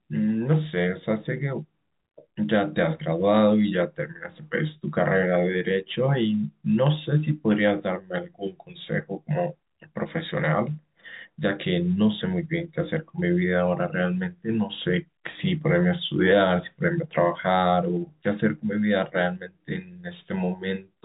Mm, No sé, o sea, sé que ya te has graduado y ya terminaste pues, tu carrera de derecho y no sé si podrías darme algún consejo como profesional ya que no sé muy bien qué hacer con mi vida ahora realmente, no sé si ponerme a estudiar, si ponerme a trabajar o qué hacer con mi vida realmente en este momento.